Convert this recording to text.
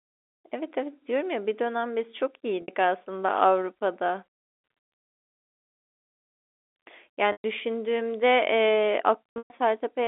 Evet evet diyorum ya bir dönem biz çok iyiydik aslında Avrupa'da. Yani düşündüğümde ee, aklıma Sertab